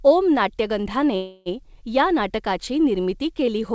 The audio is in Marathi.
ओम् नाटय़गंधा ने या नाटकाची निर्मिती केली